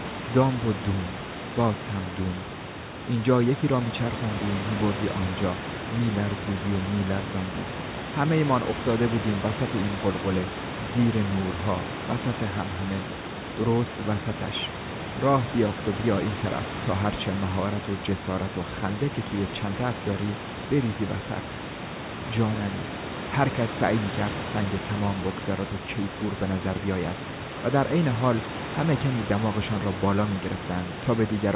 دام و دومب باز هم دومب اینجا یکی را میچرخاندی میبردی آنجا میلرزیدی و میلرزاندی همه ایمان افتاده بودیم وسط این قلقله زیر نورها وسط همهمه درست وسطش راه بیافت و بیا این طرف تا هرچه مهارت و جسارت و خنده که توی چندت داری بریزی وسط جانمی هر کس سعی میکرد سنگ تمام بگذارد و کیفور به نظر بیاید و در عین حال همه کمی دماغشان را بالا می گرفتند تا به دیگران